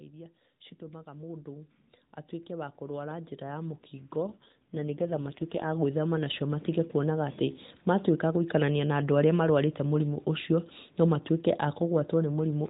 irĩa citũmaga mũndũ atuĩke wa kũrũara njĩra ya mũkingo. Na nĩgetha matuĩke a gwĩthemaga nacio matige kuonaga atĩ matuĩka a gũikarania na andũ arĩa marũarĩte mũrimũ ũcio, no matuĩke a kũgwatwo nĩ mũrimũ